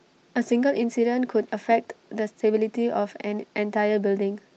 A single incident could affect the stability of an entire building